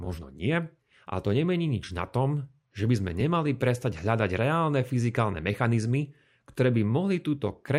možno nie, ale to nemení nič na tom, že by sme nemali prestať hľadať reálne fyzikálne mechanizmy, ktoré by mohli túto